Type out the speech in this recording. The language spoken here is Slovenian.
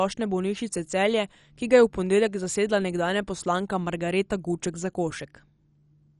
Splošne bolnišnice Celje, ki ga je v ponedeljek zasedla nekdanja poslanka Margareta Guček Zakošek.